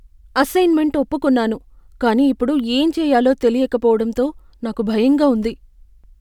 Assignment ఒప్పుకున్నాను కానీ ఇప్పుడు ఏం చేయాలో తెలియక పోవడంతో నాకు భయంగా ఉంది.